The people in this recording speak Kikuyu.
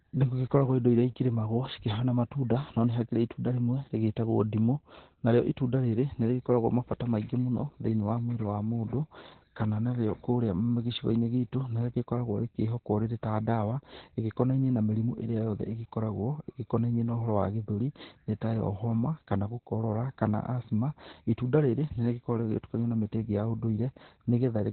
Nĩ gũgĩkoragwo indo irĩa ikĩrĩmagwo cikĩhana matunda, no nĩ hakĩrĩ itunda rĩmwe rĩgĩtagwo ndimũ. Narĩo itunda rĩrĩ nĩ rĩgĩkoragwo na bata maingĩ mũno thĩinĩ wa mwĩrĩ wa mũndũ kana narĩo kũrĩa gĩcua-inĩ gĩtũ nĩ rĩgĩkoragwo rĩkĩhokwo rĩrĩ ta ndawa igĩkonainiĩ na mĩrimũ ĩrĩa yothe ĩgĩkoragwo ĩgĩkonainiĩ na ũhoro wa gĩthũri, nĩ tayo homa kana gũkorora kana asthma. Itunda rĩrĩ nĩ rĩgĩkoragwo rĩgĩtukanio na mĩtĩ ingĩ ya ũndũire nĩgetha